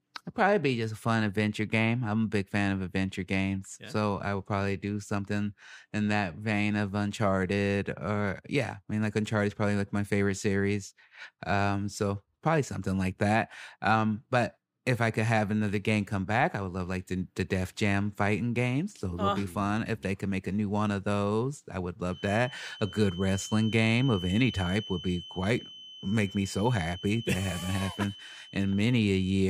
It'd probably be just a fun adventure game. I'm a big fan of adventure games, yeah. so I would probably do something in that vein of Uncharted, or yeah, I mean, like Uncharted is probably like my favorite series, um, so probably something like that. Um, but if I could have another game come back, I would love like the, the Def Jam fighting games. So it would be oh. fun. If they could make a new one of those, I would love that. A good wrestling game of any type would be quite make me so happy that haven't happened in many a year.